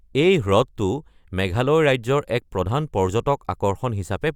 এই হ্ৰদটো মেঘালয় ৰাজ্যৰ এক প্ৰধান পৰ্যটক আকৰ্ষণ হিচাপে